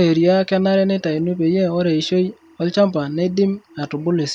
eria kenare neitayuni peyie ore eishoi olchamba neidim atubulu